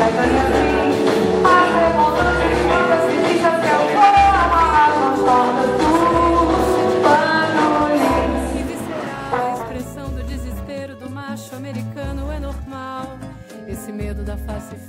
macho americano é normal. Esse medo da face